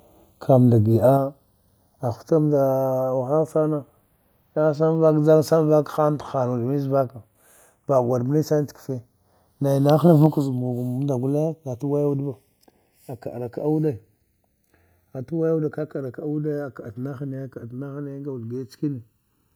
kamnd gi’a ahutamndaa wahaisana kfe nai nahna vuk zamnd gule ngata waya wuɗ va akia ra ka’a wude ata waya wud ka ka’a ra ka’a wude aka’at nah ne ka’at nah ne kaud gi’a chkani